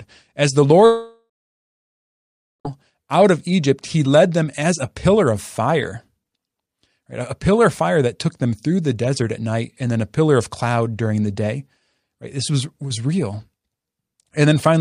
As the Lord out of Egypt, he led them as a pillar of fire, right? a pillar of fire that took them through the desert at night, and then a pillar of cloud during the day. Right? This was, was real. And then finally,